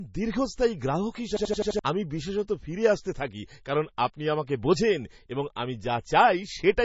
দীর্ঘস্থায়ী গ্রাহক হিসাবে, আমি বিশেষত ফিরে আসতে থাকি কারণ আপনি আমাকে বোঝেন এবং আমি যা চাই সেটা